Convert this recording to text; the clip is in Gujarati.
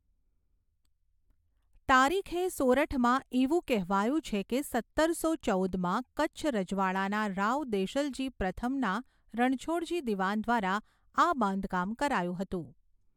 તારીખે સોરઠમાં એવું કહેવાયું છે કે સત્તરસો ચૌદમાં કચ્છ રજવાડાના રાવ દેશલજી પ્રથમના રણછોડજી દિવાન દ્વારા આ બાંધકામ કરાયું હતું.